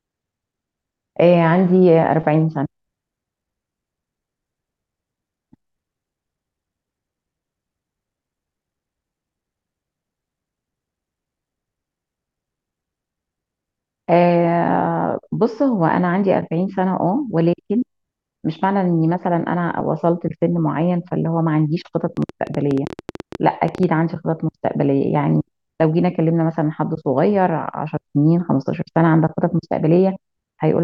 آه، عندي 40 سنة آه بص هو أنا عندي 40 سنة أه ولكن مش معنى إني مثلا أنا وصلت لسن معين فاللي هو ما عنديش خطط مستقبلية لا اكيد عندي خطط مستقبليه يعني لو جينا كلمنا مثلا حد صغير 10 سنين 15 سنه عندك خطط مستقبليه هيقول